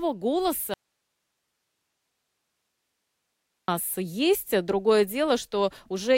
голоса, нас есть, другое дело, что уже